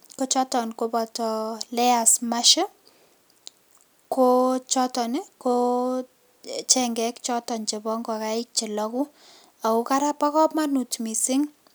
kochoton koboto layer mash ko choton ko chengek choton chebo ingokaik cheloku ako bokomonut